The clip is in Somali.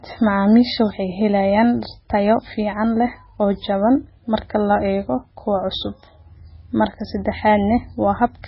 macamisha wexey helayan darka tsyo leeh oo qimo jawan marka loego kuwa kale marka sadexdna wa habka